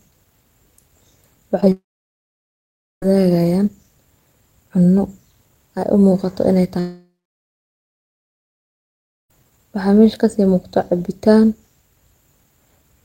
Waxay wadaagayaan cunno ay u muuqato inay tahay Wuxuu miishka siya mukhtaar cabitaan